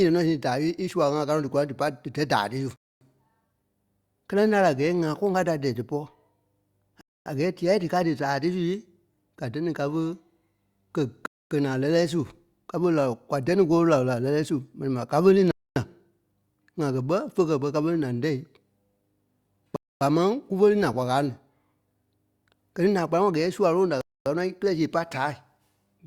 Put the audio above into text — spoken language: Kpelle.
lɛɛ nɔ́ see ni daai su í sua ŋa káa nɔ́ dí kúla dí pá dí tɛ́ daai tí su. Kɛ́lɛ ńâai la a gɛ́ɛ ŋa kɔŋ ká tí da dɛɛ dípɔ, a gɛ́ɛ diai dí káa li daai tí sui ka dîa ni káfe kɛ̀, kɛ̀ naa lɛ́lɛɛ su káfe lao, kwa dîa ni kúfe laoi laa lɛ́lɛɛ su. M̀ɛni ma káfe lî na ŋa kɛ̀ ɓɛ́ fé kɛ̀ ɓɛ́ káfe lî na ńdɛ̂i. kpaa máŋ kúfe lî na kwa káa ni. Gɛ̀ ní naa kparaŋɔɔi gɛ́ɛ í sua loŋ da káa nɔ́ é kirɛ siɣe é pá tâai